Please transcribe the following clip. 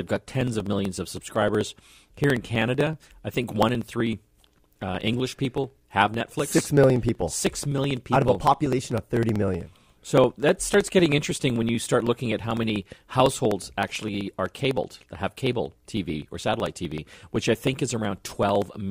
got tens of millions of subscribers. Here in Canada, I think one in three uh, English people have Netflix. Six million people. Six million people out of a population of thirty million. So that starts getting interesting when you start looking at how many households actually are cabled, have cable TV or satellite TV, which I think is around 12